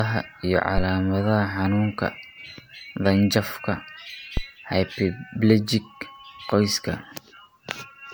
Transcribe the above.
iyo calaamadaha xanuunka dhanjafka hemiplegic qoyska?